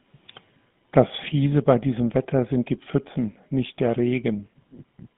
Das Fiese bei diesem Wetter sind die Pfützen, nicht der Regen.